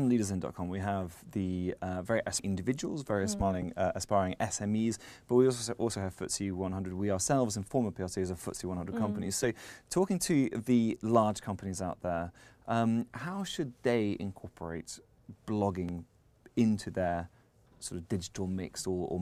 leadersin.com we have the uh, very aspiring individuals, very aspiring, hmm. uh, aspiring SMEs, but we also also have FTSE 100. We ourselves and former PLCs are FTSE 100 mm. companies. So, talking to the large companies out there, um, how should they incorporate blogging into their sort of digital mix or, or